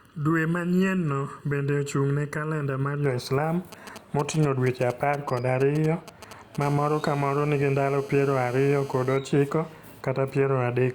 Dwe manyienno bende ochung'ne kalenda mar Jo-Islam, moting'o dweche apar kod ariyo ma moro ka moro nigi ndalo piero ariyo kod ochiko kata piero adek.